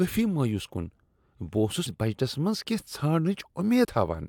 کٲفی مایوس کن۔ بہٕ اوسس بجٹس منٛز کینٛہہ ژھانڈنٕچ امید تھاوان۔